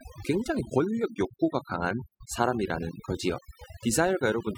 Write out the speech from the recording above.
굉장히 권력 욕구가 강한 사람이라는 거지요. desire가 여러분